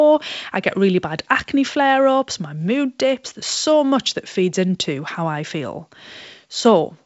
I get really bad acne flare ups. My mood dips. There's so much that feeds into how I feel. So